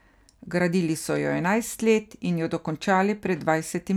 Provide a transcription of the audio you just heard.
Gradili so jo enajst let in jo dokončali pred dvajsetimi